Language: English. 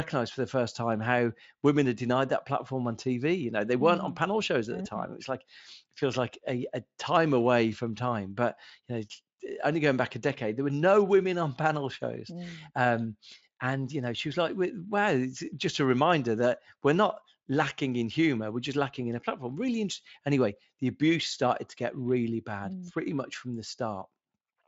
recognised for the first time how women are denied that platform on TV. You know, they weren't mm. on mm-hmm. panel shows at the time. It like it feels like a, a time away from time, but you know. Only going back a decade, there were no women on panel shows. Mm. Um, and you know she was like wow it's just a reminder that we're not lacking in humor. We're just lacking in a platform. Really interesting. Anyway, the abuse started to get really bad mm. pretty much from the start.